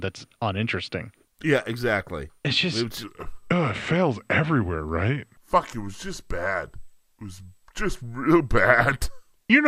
that's uninteresting. Yeah, exactly. It's just, it, was, ugh, it fails everywhere, right? Fuck, it was just bad. It was just real bad. You